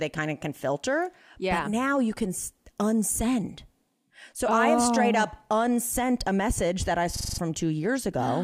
they kind of can filter. Yeah. But now you can unsend. So oh. I have straight oh. up unsent a message that I saw from two years ago,